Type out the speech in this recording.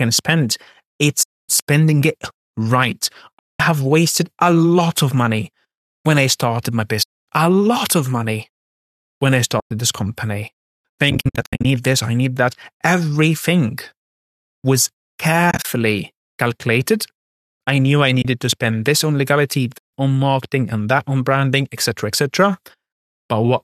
can spend, it's spending it right. have wasted a lot of money when I started my business, a lot of money when I started this company, thinking that I need this, I need that. Everything was carefully calculated. I knew I needed to spend this on legality, on marketing, and that on branding, etc., etc. But what